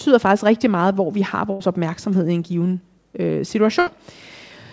betyder faktisk rigtig meget, hvor vi har vores opmærksomhed i en given øh, situation.